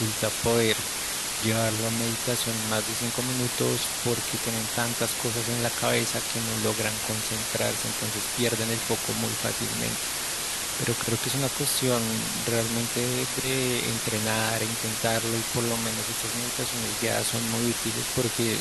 dificulta poder llevar la meditación más de cinco minutos porque tienen tantas cosas en la cabeza que no logran concentrarse, entonces pierden el foco muy fácilmente. Pero creo que es una cuestión realmente de entrenar e intentarlo y por lo menos estas meditaciones guiadas son muy útiles porque